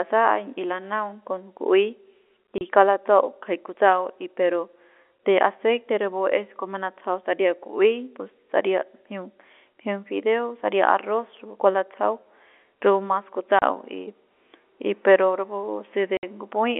lasa'aiñ y lanaung con ku'uey y kauk latsa'au kjai kutsa'au y pero de aceite de rapu es kua manatsajau saria ku'uey saria mjiung mjiung fideo saria arroz rapu kua latsajau rapu mas kutsa'au y y pero rapu se de ngupuyi